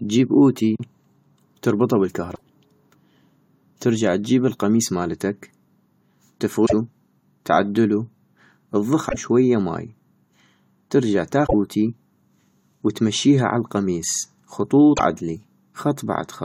اتجيب اوتي وتربطا بالكهرب، - ترجع تجيب القميس مالتك ، تفغشو، تعدلو، تضخ شوية ماي، ترجع تاخذ الاوتي، وتمشيها عالقميس خطوط عدلي، خط بعد